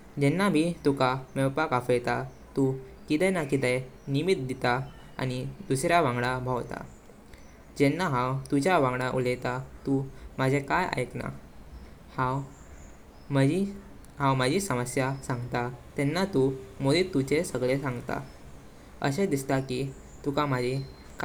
जेंना भी तुका मेवपक अफैतां तु किदे ना किदे निमित दीता आनी दुसऱ्यांगद भावता। जेंना हांव तुजा वांगदा उलायता तु माजे काइ आइकना। हांव मजी समस्या सांगता तेंना तु मोडीत तुजे सागले सांगता। अशे दिसता की तुका मजी